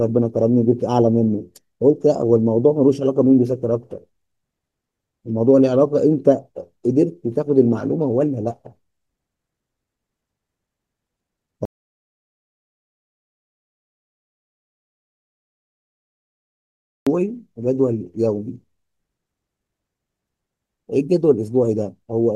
ربنا كرمني وجبت أعلى منه قلت لا هو الموضوع ملوش علاقة مين بيذاكر أكتر الموضوع له علاقة أنت قدرت تاخد المعلومة ولا لا اسبوعي وجدول يومي ايه الجدول الاسبوعي ده هو